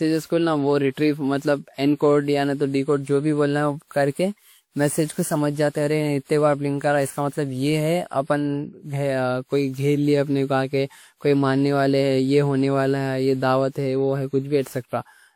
میسیجز کو ریٹریو، مطلب انکوڈ یا ڈیکوڈ کر کے میسیج کو سمجھ جاتے اتے بار بلنک کراتا اس کا مطلب یہ ہے اپن کوئی گھیر لیا، اپن کے کوئی ماننے والے، یہ ہونے والا ہے، یہ دعوت ہے، وہ ہے کچھ بھی، ایٹس ایکٹرا